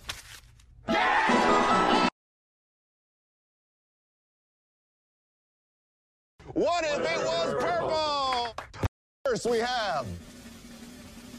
Yeah! What if it was purple? first, we have.